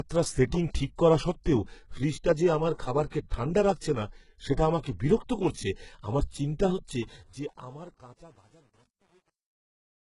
Setting ঠিক করা সত্ত্বেও ফ্রিজটা যে আমার খাবারকে ঠাণ্ডা রাখছে না সেটা আমাকে বিরক্ত করছে, আমার চিন্তা হচ্ছে যে আমার কাঁচা বাজার নষ্ট হয়ে যেতে পারে।